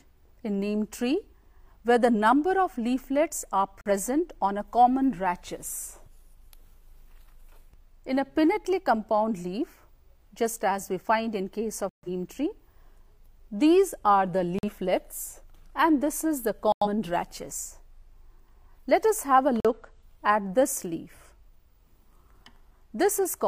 in neem tree where the number of leaflets are present on a common rachis. In a pinnately compound leaf, just as we find in case neem tree. These are the leaflets and this is the common rachis. Let us have a look at this leaf. This is